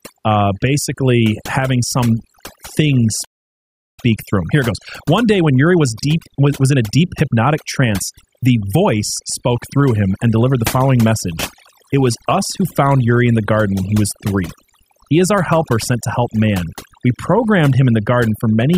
uh, basically having some thing speak through him. Here it goes. One day when Uri was deep was, was in a deep hypnotic trance, the voice spoke through him and delivered the following message. It was us who found Uri in the garden when he was 3. He is our helper sent to help man. We programmed him in the garden for many